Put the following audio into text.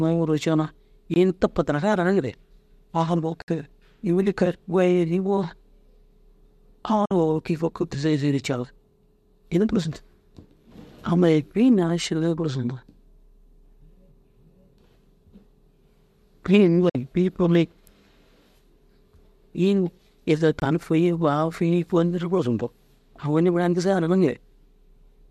mire coona ini tabka dinarare haraniŋire ini ŋûli kereg goyi owon gii foki kizeyi izere jaak ini bur zuntu amma-i kûyi ndir ašindina bur zuntu kûyin ini gor kûyin komil kûyin ize tani fûyima aŋ fûyini bur zundu agoni mere ini gisiga hananiŋi